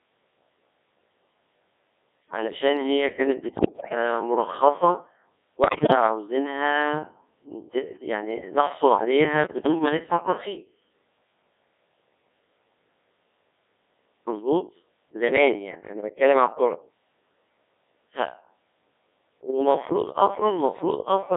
علشان هي كانت بتبقى مرخصه واحنا عاوزينها نت- يعني نحصل عليها بدون ما ندفع ترخيص مظبوط زمان يعني انا بتكلم على التورنت ومفروض اصلا مفروض اصلا